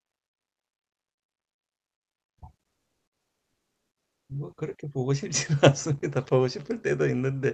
뭐 그렇게 보고 싶지는 않습니다. 보고 싶을 때도 있는데